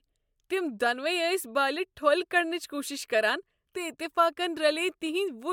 تم دۄنوے ٲسۍ بالہِ ٹھۄل كڈٕنچہِ كوٗشِش كران تہٕ اتفاقن رلییہ تِہندۍ